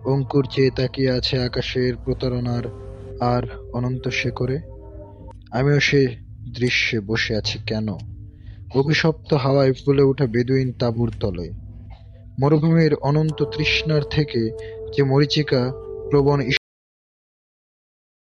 অঙ্কুর চেয়ে তাকিয়ে আছে আকাশের প্রতারণার আর অনন্ত শেখরে আমিও সে দৃশ্যে বসে আছি কেন অভিশপ্ত হাওয়ায় ফুলে ওঠা বেদুইন তাঁবুর তলে মরুভূমির অনন্ত তৃষ্ণার থেকে যে মরিচিকা প্রবণ